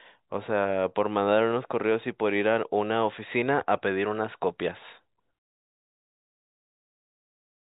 O sea, por mandar unos correos y por ir a una oficina a pedir unas copias.